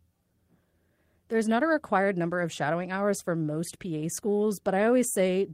There's not a required number of shadowing hours for most PA schools, but I always say